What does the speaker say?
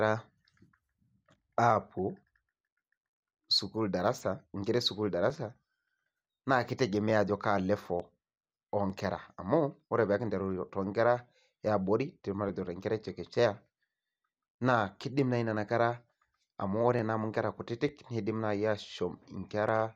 aapwo sukuul darasa, inkera e sukuul darasa naa kitegemea ajo kaa level oo nkera. Amu ore pee kinteru too nkera e abori, matejo too nkera e chekechea naa kiidim naai nena kera, amu ore naa amu inkera kutiti nidim naai aashom inkera,